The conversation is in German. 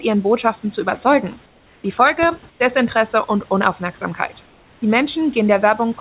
ihren Botschaften zu überzeugen. Die Folge? Desinteresse und Unaufmerksamkeit. Die Menschen gehen der Werbung